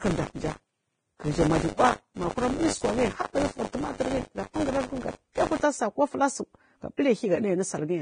damja kija maja buuh makura mul uskurgiyi habbada uskur tumaturgiyi gafungir arkir gafegu tasa ku fulast gabule hi ganinu salgiyi